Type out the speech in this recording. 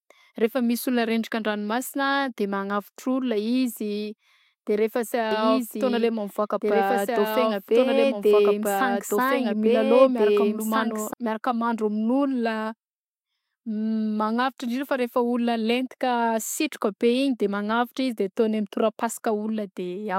rehefa misy olona rendrika an-dranomasina de magnavotra olona izy de rehefa sea- fotoagna le mavaôka ban dauphin-gna be de misangisangy; milalao miaraka miloma- miaraka mandro amin'ny olona m magnavotra indrindra fa rehefa olona lentika sitrika be igny d magnavotra izy ataogny amin'ny torapasika olona de